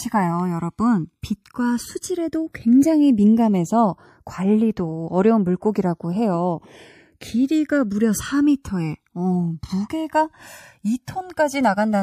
여러분, 빛과 수질에도 굉장히 민감해서 관리도 어려운 물고기라고 해요. 길이가 무려 4m에, 어, 무게가 2톤까지